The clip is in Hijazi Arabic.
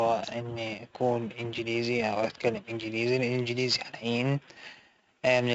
واا- لأنه من أحلامى